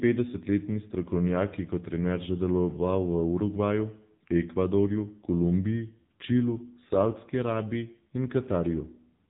Triinpetdesetletni strokovnjak je kot trener že deloval v Urugvaju, Ekvadorju, Kolumbiji, Čilu, Savdski Arabiji in Katarju.